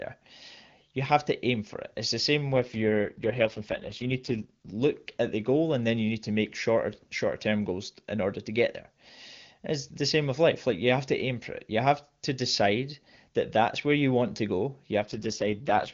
there you have to aim for it. It's the same with your your health and fitness. You need to look at the goal and then you need to make shorter shorter term goals in order to get there. It's the same with life. Like you have to aim for it. You have to decide that that's where you want to go. You have to decide that's